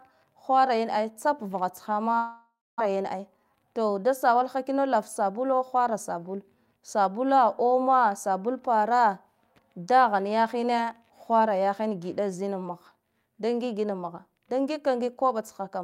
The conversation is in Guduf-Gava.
hwara yan ai tsab vaha tsha ma yan ai, to da sawala ha kino lava sabulo hwara sabula sabula oma sabul para dahan yahine hwara yahin giɗa zin mha da ngig in mha da ngig ka ngig koɓa tsha